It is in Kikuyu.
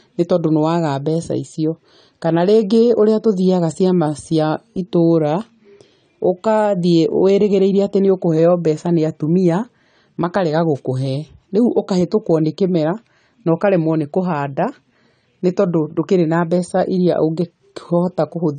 nĩ tondũ nĩ waga mbeca icio. Kana rĩngĩ ũríĩ tũthiaga ciama cia itũũra, ũgathiĩ wĩrĩgĩrĩire atĩ nĩ ũkũheo mbeca nĩ atumia, makarega gũkũhee. Rĩu ũkahĩtũkwo nĩ kĩmera na ũkaremwo nĩ kũhanda nĩ tondũ ndũkĩrĩ na mbeca iria ũngĩkĩhota kũhũthĩra